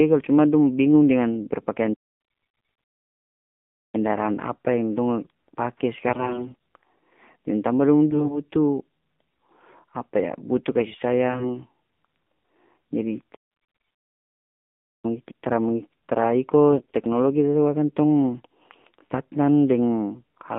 begal cuma dong bingung dengan berpakeang kendaran apa yang dong pake skarang deng tamba dong juga butu apa ya butu kasi sayang jadi tara iko teknologi itu to akan tong stagnan deng